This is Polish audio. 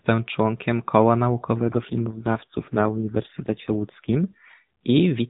jestem członkiem Koła Naukowego Filmoznawców na Uniwersytecie Łódzkim i